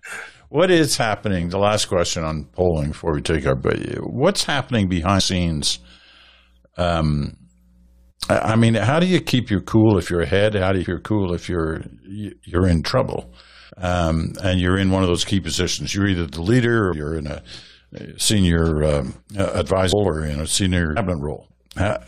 what is happening? The last question on polling before we take our break. What's happening behind scenes? Um, I mean, how do you keep your cool if you're ahead? How do you your cool if you're you're in trouble, um, and you're in one of those key positions? You're either the leader you're in a senior um, advising role or in a senior cabinet role. How,